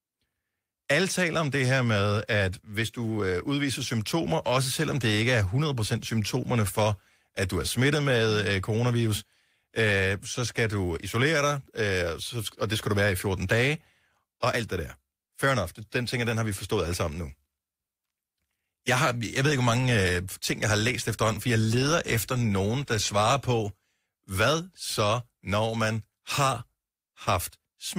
Alle taler om det her med, at hvis du øh, udviser symptomer, også selvom det ikke er 100% symptomerne for, at du er smittet med øh, coronavirus, øh, så skal du isolere dig, øh, så, og det skal du være i 14 dage, og alt det der. Fair enough. Den ting, den har vi forstået alle sammen nu. Jeg, har, jeg ved ikke, hvor mange øh, ting, jeg har læst efterhånden, for jeg leder efter nogen, der svarer på, hvad så, når man har haft